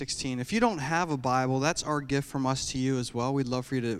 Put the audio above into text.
816. If you don't have a Bible, that's our gift from us to you as well. We'd love for you to